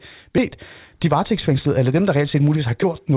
hvilken etnicitet de varetægtsfængslede, eller dem, der reelt set muligvis har gjort